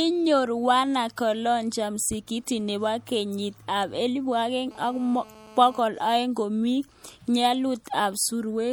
Kinyoor wanaakiolojia Msikitit nebo kenyit ab elibu agenge ak bokol aeng komi ing'onyut ab surkwen